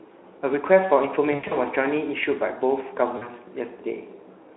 a request for information was jointly issued by both governments yesterday